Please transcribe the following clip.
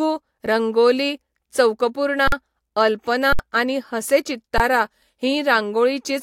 रंगोली, चौकपूर्णा, अल्पना आनी हसे चित्तारा हींय रांगोळीचीच